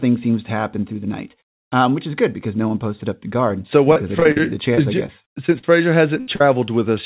seems to happen through the night, um, which is good because no one posted up the guard. So what, Fraser? The chance, you, I guess. Since Fraser hasn't traveled with us